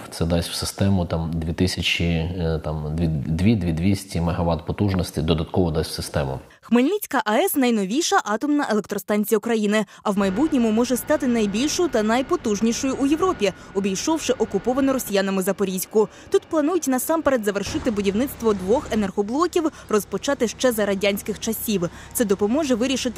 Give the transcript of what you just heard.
Це дасть в систему там 2200 е, там, 2 200 мегаватт потужності, додатково дасть в систему. Хмельницька АЕС найновіша атомна електростанція України, а в майбутньому може стати найбільшою та найпотужнішою у Європі, обійшовши окуповану росіянами Запорізьку. Тут планують насамперед завершити будівництво двох енергоблоків, розпочати ще за радянських часів. Це допоможе вирішити